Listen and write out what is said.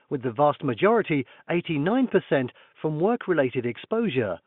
with the vast majority, 89%, from work related exposure.